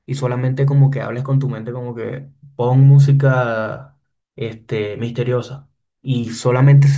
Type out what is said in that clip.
y solamente como que hables con tu mente como que pon música este, misteriosa y solamente se